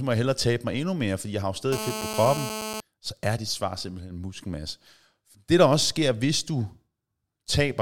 må jeg hellere tabe mig endnu mere, fordi jeg har jo stadig fedt på kroppen, så er dit svar simpelthen muskelmasse. Det, der også sker, hvis du taber